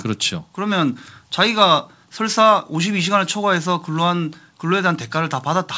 그렇죠. 그러면 자기가 설사 52시간을 초과해서 근로한 근로에 대한 대가를 다 받았다